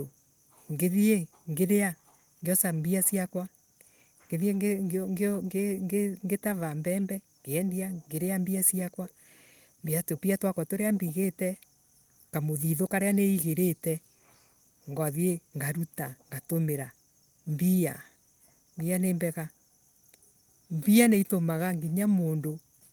ngithie ngiria ngioca mbia ciaka. Ngithie ngitara mbembe ngiendia ngiria mbia ciakwa. Tupia turia twakwa mbigiite kamuthithukaria ni igirite ngathii ngaruta ngatumira mbia. Mbia ni mbega mbia ni itumaga nginya mundu